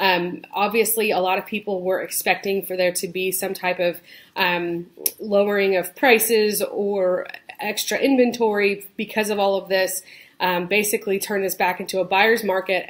Um, obviously, a lot of people were expecting for there to be some type of um, lowering of prices or extra inventory because of all of this um, basically turn this back into a buyer's market,